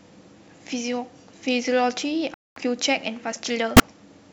Physio Physiogel Accucheck and Vagisil